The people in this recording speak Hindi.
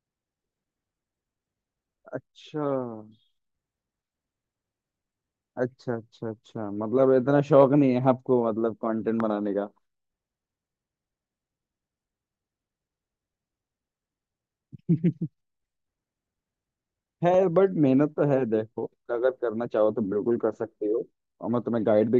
अच्छा अच्छा अच्छा अच्छा मतलब इतना शौक नहीं है आपको मतलब कंटेंट बनाने का है बट मेहनत तो है देखो अगर करना चाहो तो बिल्कुल कर सकते हो और मैं तुम्हें गाइड भी